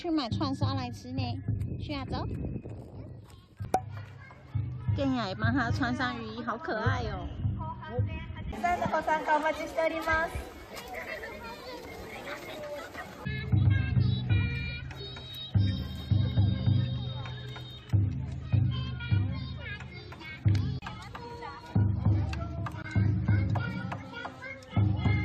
去买串烧来吃呢。去啊，走。店长帮他穿上雨衣，好可爱哦。たくのご参加お待ちしております